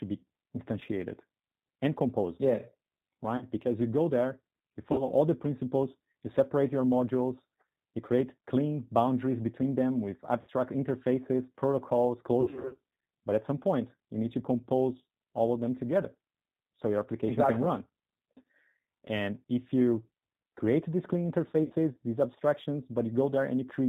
be instantiated and composed. Yes. Right? Because you go there, you follow all the principles, you separate your modules, you create clean boundaries between them with abstract interfaces, protocols, closures. But at some point, you need to compose all of them together so your application exactly. can run. And if you create these clean interfaces, these abstractions, but you go there and you